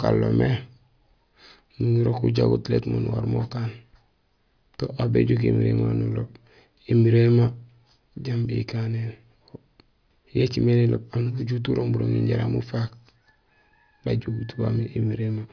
ukanlomé; numi urok ujagut lét mé nuwaréén mé ukaan; to aw béjook émiréma nuloob imiréma jambi ikanéén. Yo écimé niloob aan ujut urooŋ buroŋi jaraam ufak bajogut waamé émiréma.